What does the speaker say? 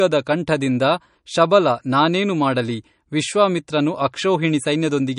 ಕಂಠದಿಂದ ಶಬಲ ನಾನೇನು ಮಾಡಲಿ ವಿಶ್ವಾಮಿತ್ರನು ಅಕ್ಷೋಹಿಣಿ ಸೈನ್ಯದೊಂದಿಗೆ